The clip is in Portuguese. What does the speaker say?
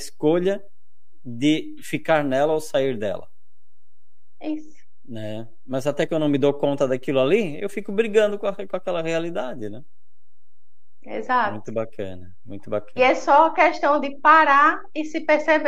escolha de ficar nela ou sair dela. É isso. Né? Mas até que eu não me dou conta daquilo ali, eu fico brigando com, a, com aquela realidade, né? Exato. Muito bacana, muito bacana. E é só questão de parar e se perceber.